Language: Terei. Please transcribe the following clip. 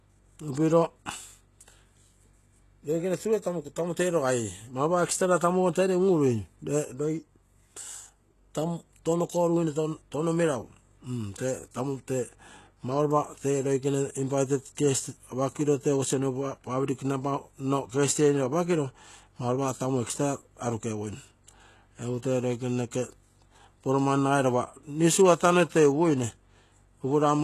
Piro loikene turuge tamu toi rogai mauropa ectra tamu ogo toi rogai. Roi tamu touno koruguine touno meragu, publc servant egu tee loikene nke namba nke, nkei egu mauropa. Tamu ogo tee extra arukegui egu noke tee lopa news rugetaro toi upuine egu